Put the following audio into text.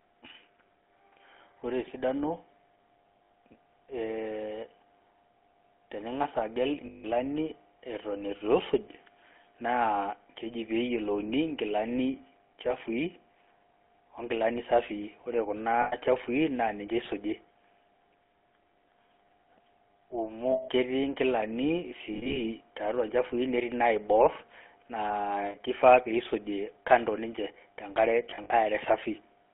Ore esidano e tening'asa agel inkilani eton itu isuj, naa keji peyiolouni inkilani chafui, onkilani safii. Ore kuna chafui, naa ninche isuji. Ketii nkilani sii tatua ilchafui, netii naibor, naa kifaa pisuji kando ninche, tenkae are safi.